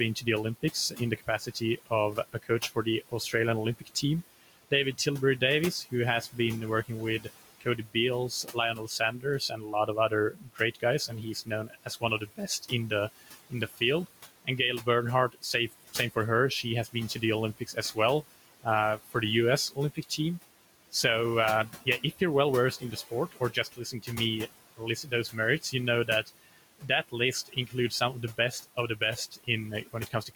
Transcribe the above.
been to the Olympics in the capacity of a coach for the Australian Olympic team. David Tilbury Davis, who has been working with Cody Beals, Lionel Sanders, and a lot of other great guys, and he's known as one of the best in the in the field. And Gale Bernhardt, same, same for her, she has been to the Olympics as well uh, for the US Olympic team. So, uh, yeah, if you're well versed in the sport or just listening to me uh, list those merits, you know that that list includes some of the best of the best in uh, when it comes to